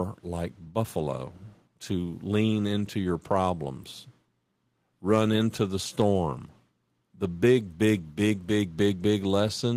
like buffalo, to lean into your problems, run into the storm. The big, big, big, big, big, big lesson